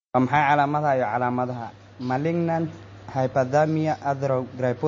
Waa maxay calaamadaha iyo calaamadaha Malignant hyperthermia arthrogryposis